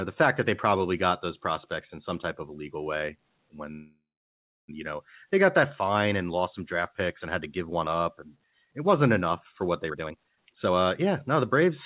the fact that they probably got those prospects in some type of a legal way when, you know, they got that fine and lost some draft picks and had to give one up and it wasn't enough for what they were doing. So uh, yeah, no, the Braves,